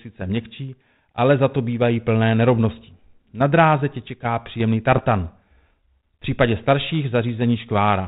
sice měkčí, ale za to bývají plné nerovnosti. Na dráze tě čeká příjemný tartan. V případě starších zařízení škvára.